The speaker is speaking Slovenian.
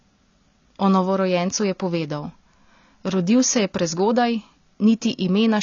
O novorojencu je povedal: "Rodil se je prezgodaj, niti imena